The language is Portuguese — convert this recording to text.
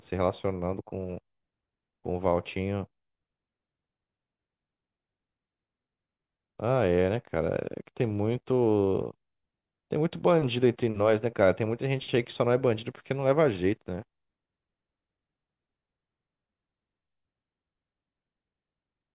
Se relacionando com, com o Valtinho. Ah, é, né, cara? É que tem muito. Tem muito bandido entre nós, né, cara? Tem muita gente aí que só não é bandido porque não leva jeito, né?